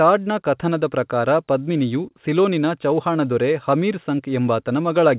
ಟಾಡ್ನ ಕಥನದ ಪ್ರಕಾರ, ಪದ್ಮಿನಿಯು ಸಿಲೋನಿನ ಚೌಹಾಣ ದೊರೆ ಹಮೀರ್ ಸಂಕ್ ಎಂಬಾತನ